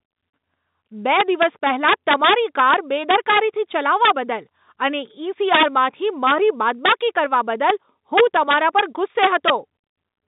બે દિવસ પહેલાં તમારી કાર બેદરકારીથી ચલાવવા બદલ અને ઈ.સી.આર.માંથી મારી બાદબાકી કરવા બદલ હું તમારા પર ગુસ્સે હતો.